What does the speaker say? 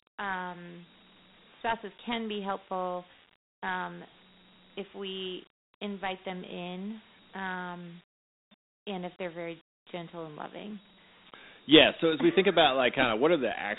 um, spouses can be helpful um, if we invite them in um, and if they're very gentle and loving. Yeah. So as we think about like kind of what are the action